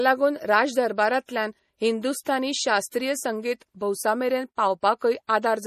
लागून राजदरबारांतल्यान हिंदुस्थानी शास्त्रीय संगीत भौसामेरेन पावपाकय आदार